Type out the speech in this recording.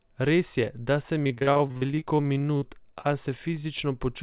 Res je, da sem igral veliko minut, a se fizično